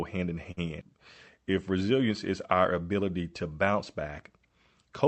hand in hand. If resilience is our ability to bounce back,